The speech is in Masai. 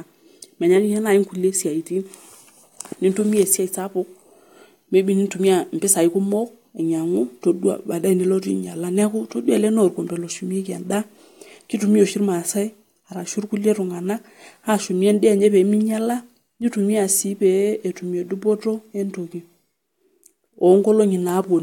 menyaanyukie naayi inkulie saitin, nintumia esiai sapuk nintumiya iropiyiani kumok ainyiangu ore baadaye nelotu ainyiala. Todua ele naa olkombe loshumeiki endaa kutumiya oshi olmaasai ashu kulie tunganak naa ashumie endaa enye peeminyiala peetumie dupoto oonkolongi naaponu